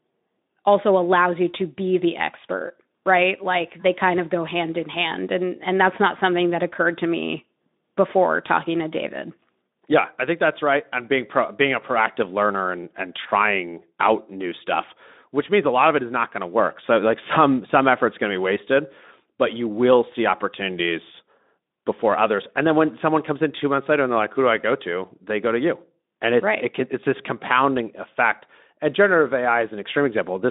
also allows you to be the expert right like they kind of go hand in hand and and that's not something that occurred to me before talking to david yeah i think that's right and being pro- being a proactive learner and and trying out new stuff which means a lot of it is not going to work so like some some effort's going to be wasted but you will see opportunities before others. And then when someone comes in two months later and they're like, who do I go to? They go to you. And it's right. it can, it's this compounding effect. And generative AI is an extreme example of this,